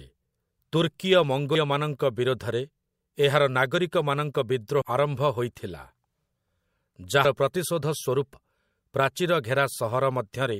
ତୁର୍କୀୟ ମଙ୍ଗୋଲୀୟମାନଙ୍କ ବିରୋଧରେ ଏହାର ନାଗରିକମାନଙ୍କ ବିଦ୍ରୋହ ଆରମ୍ଭ ହୋଇଥିଲା, ଯାହାର ପ୍ରତିଶୋଧ ସ୍ୱରୂପ ପ୍ରାଚୀର ଘେରା ସହର ମଧ୍ୟରେ